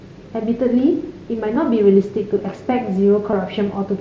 admittedly it might not be realistic to expect zero corruption altogether